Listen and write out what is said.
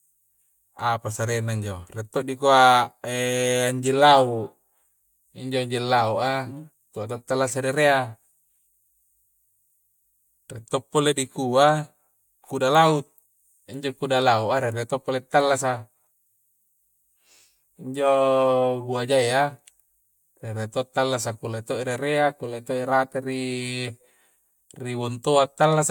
apa isse anre na injo, rie to dikua anjing lau', injo anjing lau' a kul to tattalasa ri area, rie to pole di kua kuda laut, injo kuda laut a ri area to pa pole tallasa injo buajaya ri rie to tallasa kulle to rie erea kulle to rate rie rie bontoa tallasa.